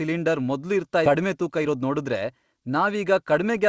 cylinder ಮೊದ್ಲು ಇರ್ತಾ ಕಡ್ಮೆ ತೂಕ ಇರೋದ್ ನೋಡುದ್ರೆ ನಾವೀಗ ಕಡ್ಮೆ